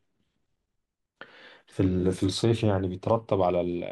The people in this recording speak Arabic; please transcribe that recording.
في ال- في الصيف يعني بيترتب على ال...